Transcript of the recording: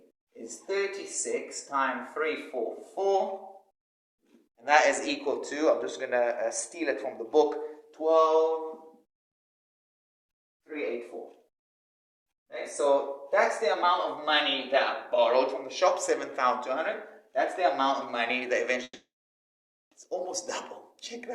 is 36 times 344, and that is equal to, I'm just going to uh, steal it from the book, 12384. Okay, so that's the amount of money that I borrowed from the shop, 7,200. That's the amount of money that I eventually It's almost double. Check